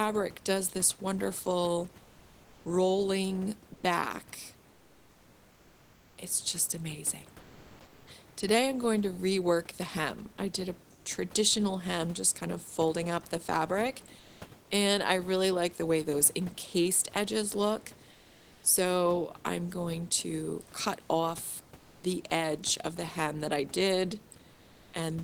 fabric does this wonderful rolling back. It's just amazing. Today I'm going to rework the hem. I did a traditional hem, just kind of folding up the fabric, and I really like the way those encased edges look. So I'm going to cut off the edge of the hem that I did and